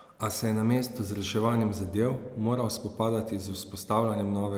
A se je namesto z reševanjem zadev moral spopadati z vzpostavitvijo novega